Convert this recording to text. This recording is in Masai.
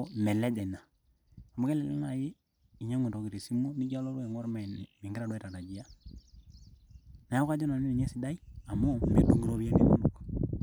imeleja ina amu kelelek naaji inyiang'u entoki tesimu nijio alotu aing'or mingira duo aitarajia neeku kajo nanu ninye esidai amu medung iropiyiani kumok